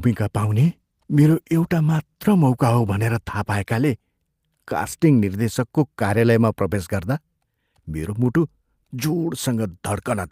भूमिका पाउने मेरो एउटा मात्र मौका हो भनेर थाहा पाएकाले कास्टिङ निर्देशकको कार्यालयमा प्रवेश गर्दा मेरो मुटु जोडसँग धड्कन